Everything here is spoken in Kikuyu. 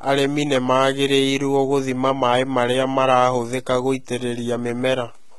Arĩmi nĩ magĩrĩirũo gũthima maĩ marĩa marahuthĩ ka guitĩ rĩ ria mĩmera.